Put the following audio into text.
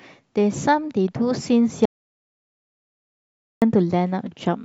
there's some they do since even to land up job